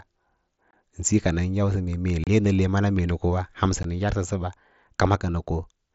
siyo kanən yausə mee le le mana mee nə koua hausə nə yausə səba kama kənə ko,